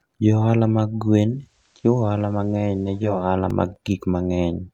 Jo ohala mag gwen chiwo ohala mang'eny ne jo ohala mag gik mang'eny.